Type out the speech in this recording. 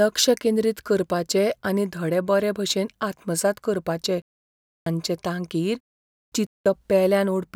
लक्ष केंद्रीत करपाचे आनी धडे बरे भशेन आत्मसात करपाचे तांचे तांकीर चित्त पेल्यान ओडपी